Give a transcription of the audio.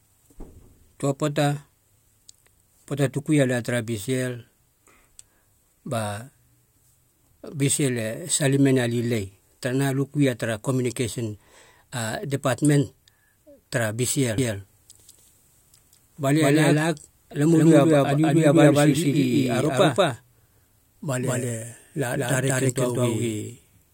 toa poata, poata tu kuia lia tara bcl ba bcl e salim mena li lae tanaha alia u kui ia tara komunikesin, depatmen tara bcl. Balie lag alam u aliu luea balusi i aropa balie la dairekim toa ugi